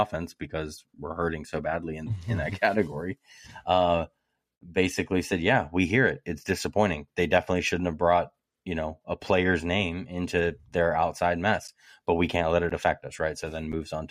offense because we're hurting so badly in, in that category, uh, basically said, Yeah, we hear it. It's disappointing. They definitely shouldn't have brought, you know, a player's name into their outside mess, but we can't let it affect us, right? So then moves on